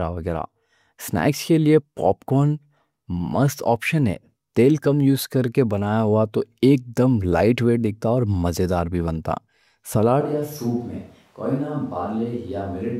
وغیرہ۔ سنیکس کے لیے پاپ کورن مست آپشن ہے، تیل کم یوز کرکے بنایا ہوا تو ایک دم لائٹ ویٹ دکھتا اور مزیدار بھی بنتا۔ سلاد یا سوپ میں کوئی نہ بارلی یا ملیٹ